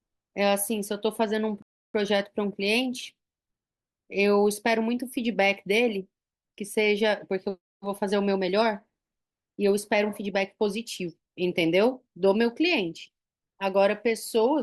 é assim, se eu estou fazendo um projeto para um cliente, eu espero muito o feedback dele, que seja, porque eu vou fazer o meu melhor. e eu espero um feedback positivo, entendeu? Do meu cliente. Agora, pessoas,